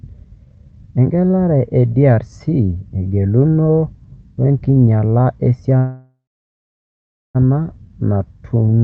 Engelare e DRC:Engolongu wenkinyala esiana natuno